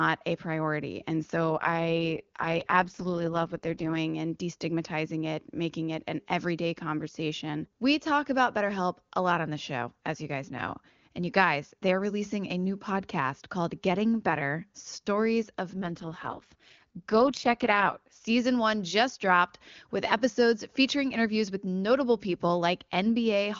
a priority. And so I, I absolutely love what they're doing and destigmatizing it, making it an everyday conversation. We talk about BetterHelp a lot on the show, as you guys know. And you guys, they are releasing a new podcast called Getting Better Stories of Mental Health. Go check it out. Season one just dropped with episodes featuring interviews with notable people like NBA